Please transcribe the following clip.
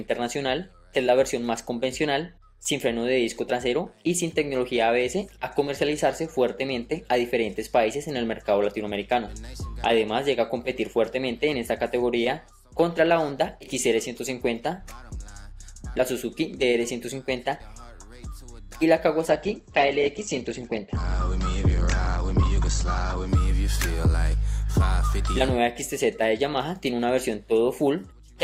internacional, que es la versión más convencional, sin freno de disco trasero y sin tecnología ABS a comercializarse fuertemente a diferentes países en el mercado latinoamericano. Además llega a competir fuertemente en esta categoría contra la Honda XR150, la Suzuki DR150 y la Kawasaki KLX150. La nueva XTZ de Yamaha tiene una versión todo full que